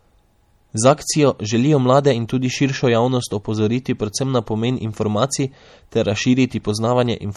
Z akcijo želijo mlade in tudi širšo javnost opozoriti predvsem na pomen informacij ter razširiti poznavanje